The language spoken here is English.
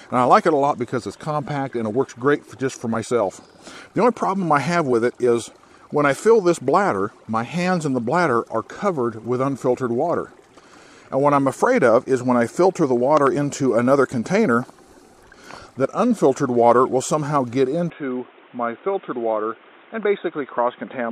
And I like it a lot because it's compact and it works great for just for myself. The only problem I have with it is when I fill this bladder, my hands and the bladder are covered with unfiltered water. And what I'm afraid of is when I filter the water into another container, that unfiltered water will somehow get into my filtered water and basically cross contaminate